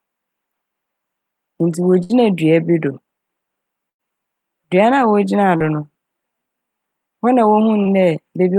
ntsi wogyinaa dua bi do. Dua no a wogyinaa do no hɔ na wohun dɛ beebi